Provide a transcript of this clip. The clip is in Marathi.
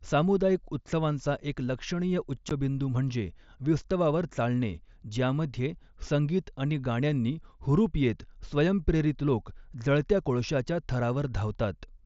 सामुदायिक उत्सवांचा एक लक्षणीय उच्चबिंदू म्हणजे विस्तवावर चालणे, ज्यामध्ये संगीत आणि गाण्यांनी हुरूप येत स्वयंप्रेरित लोक जळत्या कोळशाच्या थरावर धावतात.